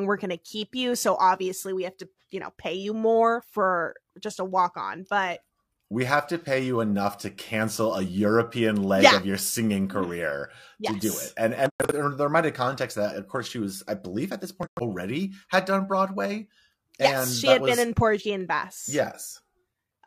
we're going to keep you, so obviously we have to, you know, pay you more for just a walk on, but we have to pay you enough to cancel a European leg yeah. of your singing mm-hmm. career yes. to do it. And and with the reminded context that of course she was, I believe at this point already had done Broadway. Yes, and she had was, been in Porgy and Bess. Yes